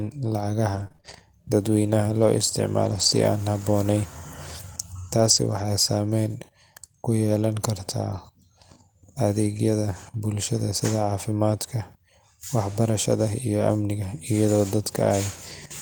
lacagaha dadweynaha loo isticmaalo si aan habboonayn. Tani waxay saameyn ku yeelan kartaa adeegyada bulshada sida caafimaadka, waxbarashada, iyo amniga, iyadoo dadka ay